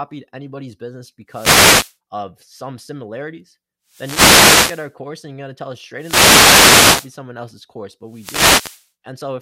copied anybody's business because of some similarities, then you're going to have to look at our course and you're going to tell us straight in the face that we copied someone else's course, but we didn't. And so if